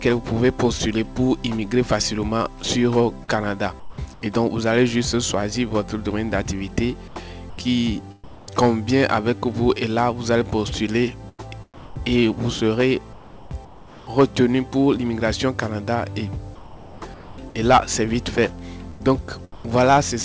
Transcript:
lesquels vous pouvez postuler pour immigrer facilement sur Canada. Et donc, vous allez juste choisir votre domaine d'activité qui convient avec vous et là vous allez postuler et vous serez retenu pour l'immigration Canada et, et là c'est vite fait. Donc voilà, c'est